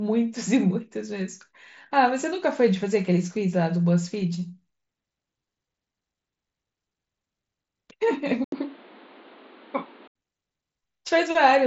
Muitos e muitas vezes. Ah, você nunca foi de fazer aqueles quiz lá do BuzzFeed? A gente faz vários.